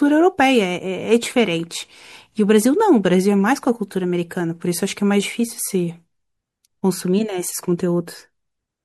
europeia. É, é é diferente. E o Brasil não, o Brasil é mais com a cultura americana, por isso eu acho que é mais difícil se consumir, né, esses conteúdos.